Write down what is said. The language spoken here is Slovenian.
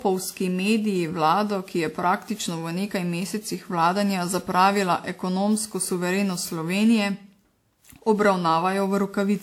mediji vlado, ki je praktično v nekaj mesecih vladanja zapravila ekonomsko suverenost Slovenije, obravnavajo v rokavicah.